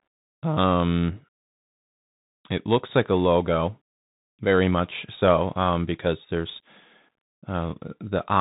Um, it looks like a logo, very much so, um, because there's uh, the